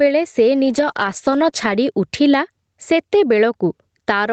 ସେ ନିଜ ଆସନ ଛାଡ଼ି ଉଠିଲା, ସେତେବେଳକୁ ତା’ର